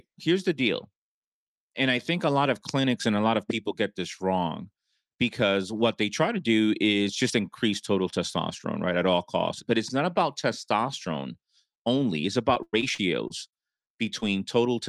here's the deal. And I think a lot of clinics and a lot of people get this wrong because what they try to do is just increase total testosterone, right, at all costs. But it's not about testosterone only, it's about ratios between total